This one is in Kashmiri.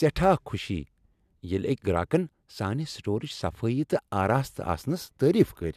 سیٹھاہ خوشی ییٚلہِ أکۍ گراكن سانہِ سٹورٕچ صفٲیی تہٕ آرستہ آسنس تعریف کٔرۍ۔